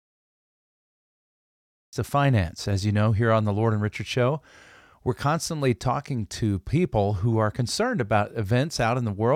giving to finance. As you know, here on the Lord and Richard Show, we're constantly talking to people who are concerned about events out in the world